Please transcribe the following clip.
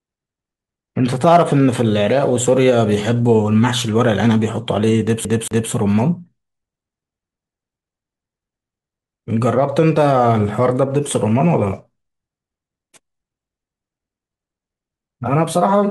انت تعرف ان في العراق وسوريا بيحبوا المحشي الورق العنب بيحطوا عليه دبس رمان جربت انت الحوار ده بدبس رمان ولا لا انا بصراحه